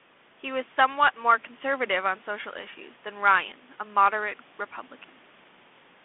He was somewhat more conservative on social issues than Ryan, a moderate Republican.